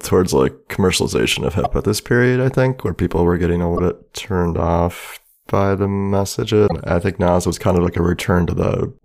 towards like commercialization of hip hop at this period, I think, where people were getting a bit turned off by the messages. And I think Nas was kind of like a return to the